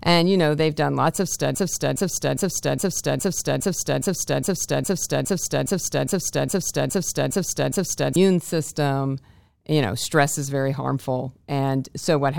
And, you know, they've done lots of studies immune system, you know, stress is very harmful. And so what